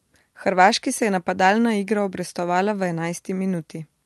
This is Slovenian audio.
Hrvaški se je napadalna igra obrestovala v enajsti minuti.